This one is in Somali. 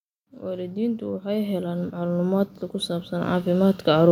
Waalidiintu waxay helaan macluumaadka ku saabsan caafimaadka